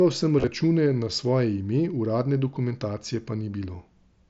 sem račune na svoje ime, uradne dokumentacije pa ni bilo.